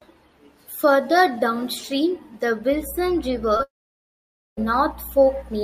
Further downstream, the Wilson River North Fork near